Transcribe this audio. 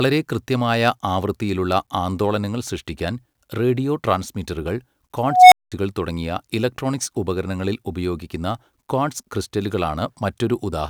വളരെ കൃത്യമായ ആവൃത്തിയിലുള്ള ആന്ദോളനങ്ങൾ സൃഷ്ടിക്കാൻ റേഡിയോ ട്രാൻസ്മിറ്ററുകൾ, വാച്ചുകൾ തുടങ്ങിയ ഇലക്ട്രോണിക്സ് ഉപകരണങ്ങളിൽ ഉപയോഗിക്കുന്ന ക്വാർട്സ് ക്രിസ്റ്റലുകളാണ് മറ്റൊരു